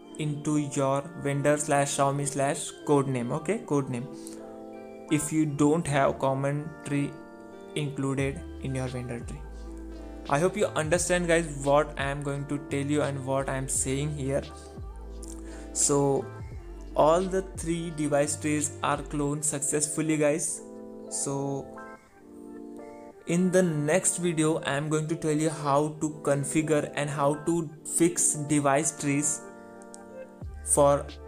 into your vendor slash xiaomi slash code name okay code name if you don't have common tree included in your vendor tree i hope you understand guys what i am going to tell you and what i am saying here so all the three device trees are cloned successfully guys so in the next video i am going to tell you how to configure and how to fix device trees for